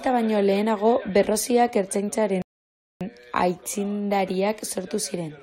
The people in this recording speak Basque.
baino lehenago Berroziak Ertzaintzaren aitzindariak sortu ziren.